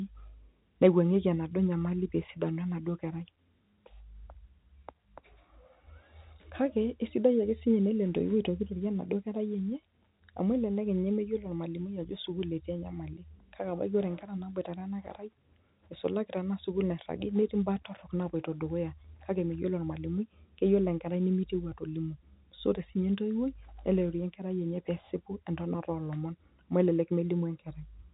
naiwengieki enaduo nyamali pee esidanu enaduo kerai. Kake eisidai ake teno si ninye etoiuoi aitoki Ore doi ninye enedukuya ayiolou amu, elelk doi meyiolo ninye ormalimui enetii enyamali amu ore nkera naboitare enaduo kerai eisulaki ena sukuul nairagi eidim netii mbaa torok naapoito dukuya kake meyiolo ormalimui keyiolo enkerai nemeitio atoliki nkulie, neaku ore si ninye entoiuoi neliki enkerai enye pee esipu entonata oolomon amu elelek meidimu lomon.